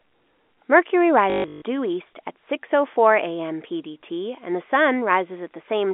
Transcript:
Mercury rises due east at 6:04 a.m. PDT and the sun rises at the same